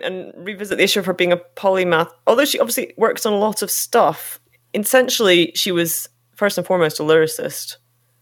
and revisit the issue of her being a polymath. Although she obviously works on a lot of stuff, essentially, she was first and foremost a lyricist,